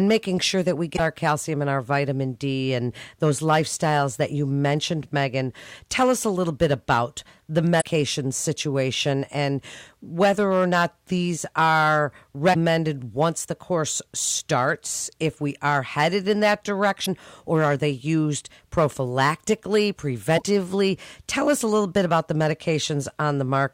making sure that we get our calcium and our vitamin D and those lifestyles that you mentioned, Megan, tell us a little bit about the medication situation and whether or not these are recommended once the course starts if we are headed in that direction, or are they used prophylactically, preventively? Tell us a little bit about the medications on the market